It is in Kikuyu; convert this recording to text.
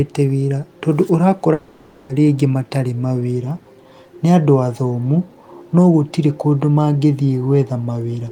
wĩra, tondũ ũrakora arĩa aingĩ matarĩ mawĩra nĩ andũ athomu, no gũtirĩ kũndũ mangĩthiĩ gwetha mawĩra.